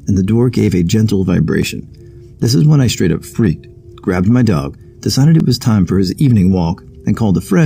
and the door gave a gentle vibration. This is when I straight up freaked, grabbed my dog, decided it was time for his evening walk, and called a friend